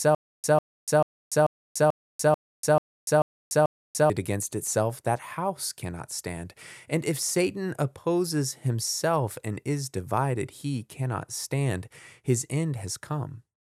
itself, against itself, that house cannot stand. And if Satan opposes himself and is divided, he cannot stand. His end has come.